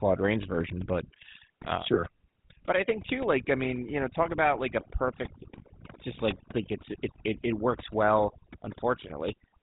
Claude Rains version, but uh, sure. But I think too, like I mean, you know, talk about like a perfect, just like like it's it it, it works well. Unfortunately,